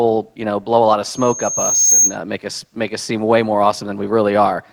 people, you know, blow a lot of smoke up us and uh, make us make us seem way more awesome than we really are.